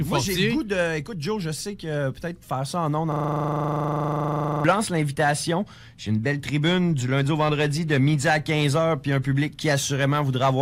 Moi, j'ai le Écoute, Joe, je sais que peut-être faire ça en ondes lance l'invitation. J'ai une belle tribune du lundi au vendredi de midi à 15h, puis un public qui assurément voudra voir